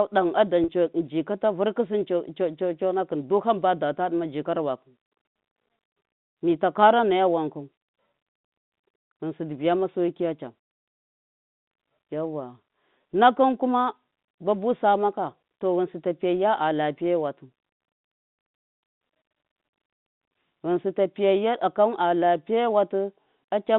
ɗan adam ta vɨrkɨsɨn co- co- conakɨn du hamba data ɗɨma ji rawakɨ mita kara naya wankau, ghɨnsɨ dɨ biyama saukiya can yauwa nakɨn kuma ba busa makka to ghɨnisɨ ta piyeya kan a lapiye watɨ, dɨ ze acan